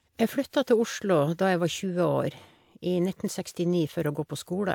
Jeg flytta til Oslo da jeg var tjue år, i nitten sekstini, for å gå på skole.